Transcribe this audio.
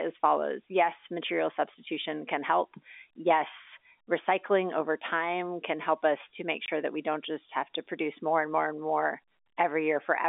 as follows yes, material substitution can help. Yes, recycling over time can help us to make sure that we don't just have to produce more and more and more every year forever,